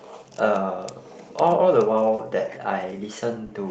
uh all all the while that I listen